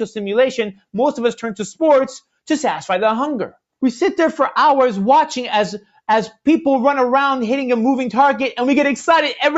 stimulation, most of us turn to sports to satisfy that hunger. We sit there for hours watching as as people run around hitting a moving target and we get excited every